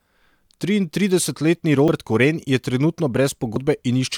Triintridesetletni Robert Koren je trenutno brez pogodbe in išče